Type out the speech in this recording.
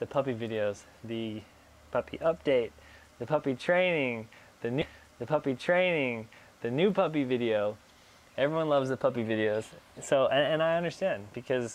the puppy videos, the puppy update, the puppy training, the new puppy video, Everyone loves the puppy videos. So, and, and I understand because,